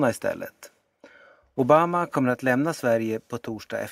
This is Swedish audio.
istället. Obama kommer att lämna Sverige på torsdag